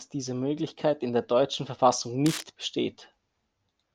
dass diese Möglichkeit in der deutschen Verfassung nicht besteht.